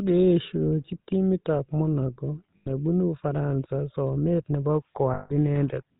Kokeeshoji timitab Monaco nebunu Ufaransa somet nebo koal inendet